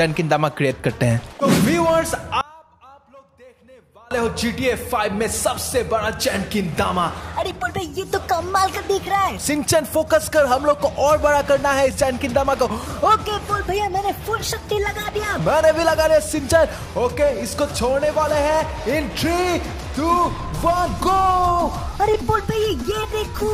जनकिन दामा क्रिएट करते हैं तो व्यूअर्स आप आप लोग देखने वाले हो जी GTA फाइव में सबसे बड़ा जनकिन दामा अरे बोल भैया ये तो कमाल का दिख रहा है सिंचन फोकस कर हम लोग को और बड़ा करना है इस जनकिन दामा को ओके बोल भैया मैंने फुल शक्ति लगा दिया मैंने भी लगा दिया सिंचन ओके इसको छोड़ने वाले हैं in three two one go अरे बोल भाई ये देखो